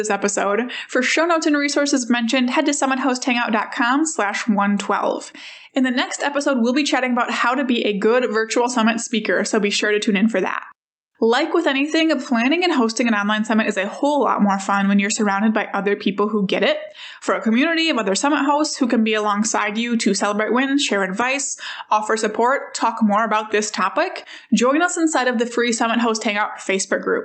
this episode. For show notes and resources mentioned, head to summitHosthangout.com slash 112. In the next episode, we'll be chatting about how to be a good virtual summit speaker, so be sure to tune in for that. Like with anything, planning and hosting an online summit is a whole lot more fun when you're surrounded by other people who get it. For a community of other summit hosts who can be alongside you to celebrate wins, share advice, offer support, talk more about this topic, join us inside of the free Summit Host Hangout Facebook group.